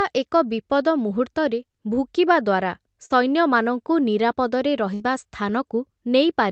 ଏକ ବିପଦ ମୂହୁର୍ତ୍ତରେ, ଭୁକିବା ଦ୍ଵାରା, ସୈନ୍ୟମାନଙ୍କୁ ନିରାପଦରେ ରହିବା ସ୍ଥାନକୁ ନେଇ